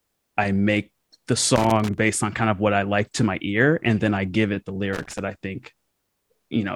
I make the song based on kind of what I like to my ear, and then I give it the lyrics that I think, you know,